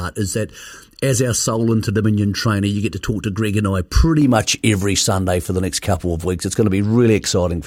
part, is that as our sole Inter Dominion trainer, you get to talk to Greg and I pretty much every Sunday for the next couple of weeks. It's going to be really exciting